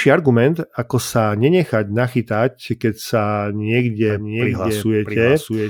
argument, ako sa nenechať nachytať, keď sa niekde prihlasujete,